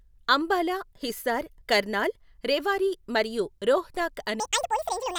అంబాలా, హిస్సార్, కర్నాల్, రెవారీ మరియు రోహ్తక్ అనే ఐదు పోలీసు రేంజ్లు